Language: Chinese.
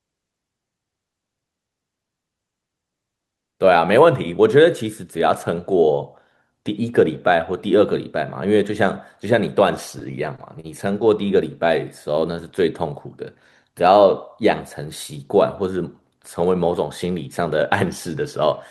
对啊，没问题。我觉得其实只要撑过第一个礼拜或第二个礼拜嘛，因为就像就像你断食一样嘛，你撑过第一个礼拜的时候，那是最痛苦的。只要养成习惯，或是成为某种心理上的暗示的时候，